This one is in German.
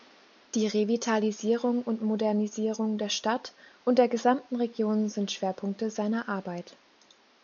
Die Revitalisierung und Modernisierung der Stadt und der gesamten Region sind Schwerpunkte seiner Arbeit.